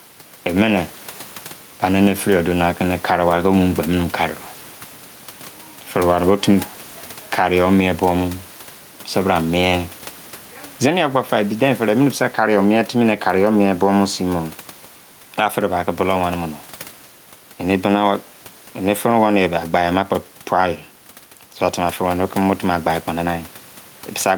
emini bani eni firiyọ duọ na kini kari wari ko muuni kpọ emini mu kari dọ firi wari bo timi kari yọ mien bụọ mọ bisi bra mien zini yọ kpo fa o. Ebu dein fịrị. Emịni bịsị karị yọ miẹn timi ne, kari yọ miẹn buọ mọ bọsin mọ ba firi bẹ aki bulouwẹnị mọ nọ. Eni bina eni fịrị weni yi ba gbaima kpọ puə yi. Zụa tain a firi weni ketu mini gbọ kpọ nana yi. Bisi